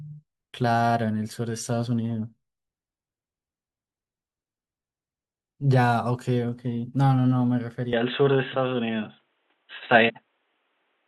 Claro, en el sur de Estados Unidos. Ya, ok, ok. No, no, no, me refería al sur de Estados Unidos. Está bien,